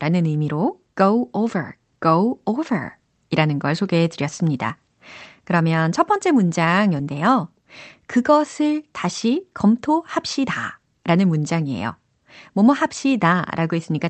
라는 의미로 go over, go over 이라는 걸 소개해 드렸습니다. 그러면 첫 번째 문장 텐데요. 그것을 다시 검토합시다 라는 문장이에요. 뭐뭐 합시다 라고 했으니까